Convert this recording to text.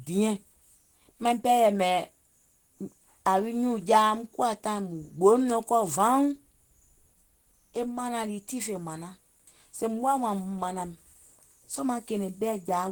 diɛ̀ŋ. Maim pɛɛ yɛ̀mɛ̀ yàwi nyùùŋ jaa muŋ kuwà taìŋ, mùŋ gbooìm nɔŋ kɔɔ vauŋ vauŋ. E mànaŋ lii, tii fè mànaŋ. Sèèùm woà mààŋùm mànàìm sɔɔ̀ maŋ kɛ̀ɛ̀nɛ̀ŋ ɓɛ̀ɛ̀jàa